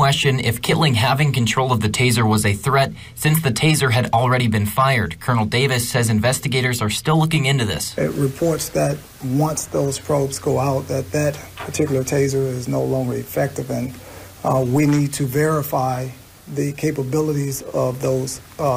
question if Kittling having control of the taser was a threat since the taser had already been fired. Colonel Davis says investigators are still looking into this. It reports that once those probes go out, that that particular taser is no longer effective, and uh, we need to verify the capabilities of those uh,